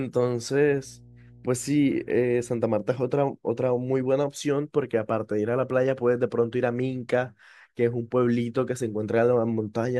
Entonces, pues sí, eh, Santa Marta es otra, otra muy buena opción porque aparte de ir a la playa, puedes de pronto ir a Minca, que es un pueblito que se encuentra en las montañas